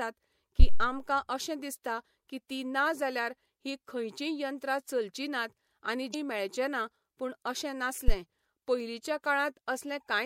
की आमकां अशें दिसता की ती ना जाल्यार हीं खंयचींय यत्रां चलची नात आनी मेळचें ना पूण अशें नासलें, पयलींच्या काळांत असलें कांय